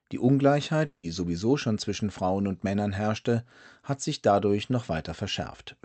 Die Ungleichheit, die sowieso schon zwischen Frauen und Männern herrschte, hat sich dadurch noch weiter verschärft.